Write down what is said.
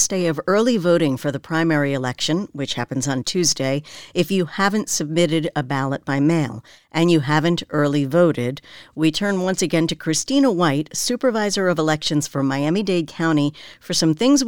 day of early voting for the primary election, which happens on Tuesday. If you haven't submitted a ballot by mail and you haven't early voted, we turn once again to Christina White, Supervisor of Elections for Miami Dade County, for some things